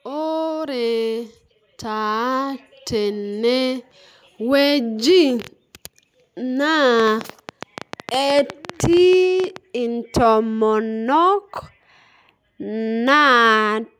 Ore taa tenewueji naa etii intomonok